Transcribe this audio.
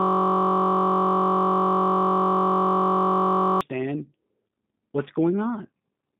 understand what's going on.